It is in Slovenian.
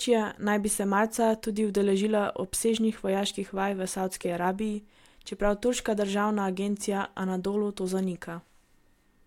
Turčija naj bi se marca tudi udeležila obsežnih vojaških vaj v Savdski Arabiji, čeprav turška državna agencija Anadolu to zanika.